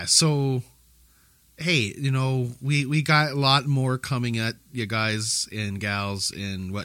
so hey, you know, we we got a lot more coming at you guys and gals and